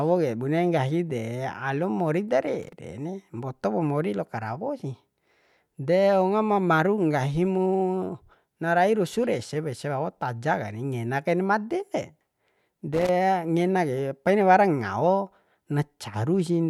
ke bune nggahi de alum mori darere ni mbotopo mori lao karawo sih de wunga mamarum nggahi mu na rai rusu resek ese wawo taja kani ngena kain made de ngena kai pain wara ngao na caru sih